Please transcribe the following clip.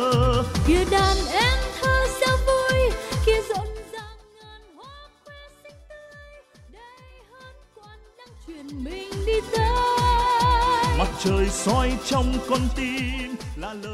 kia đàn em trời soi trong con tim là lời